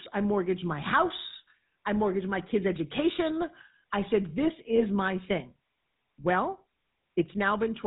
I mortgaged my house, I mortgaged my kids' education. I said this is my thing. Well, it's now been